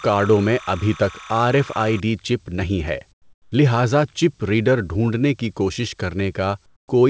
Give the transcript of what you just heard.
کارڈوں میں ابھی تک R F I D chip نہیں ہے، لہذا چپ ریڈر ڈھونڈنے کی کوشش کرنے کا کوئی